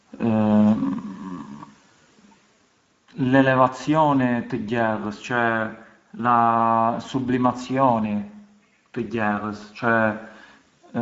l’elevazioni të gjellës, cioè na sublimazioni të gjellës, cioè